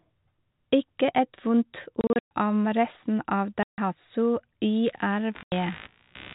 Ikke et vondt ord om resten av Daihatsu YRV.